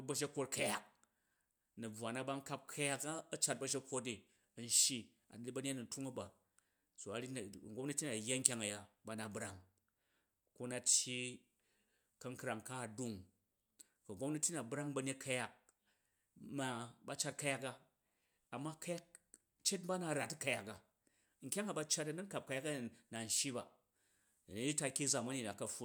ba̱shekkwot ku̱yak, na̱bvwa na ban kap a̱kuyak a a̱ cat ba̱shekkwot di a̱n shyi a ryyi ba̱nyet a na tung a̱ ba, so a̱ryyi na, gomnati na yya nkyang a̱ya ba na brang, ku na tyyi ka̱nkrang ka a̱ dung, ku gomnati na brang ba̱nyet ku̱yak ma ba cat ku̱yaka, ana ku̱yak cat ba na rat u̱ ku̱yak a̱ nkyang a ba cat a̱ nu rkap ku̱yak a̱ya ni na nshyi ba da̱ ni di taki zamani na ka̱pffun